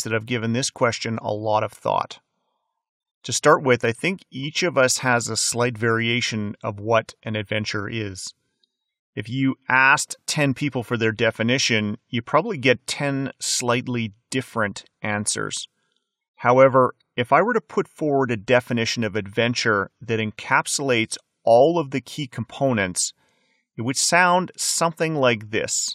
that I've given this question a lot of thought. To start with, I think each of us has a slight variation of what an adventure is. If you asked 10 people for their definition, you probably get 10 slightly different answers. However, if I were to put forward a definition of adventure that encapsulates all of the key components, it would sound something like this